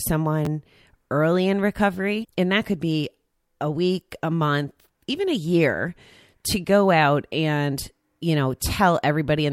someone early in recovery, and that could be a week, a month, even a year to go out and, you know, tell everybody in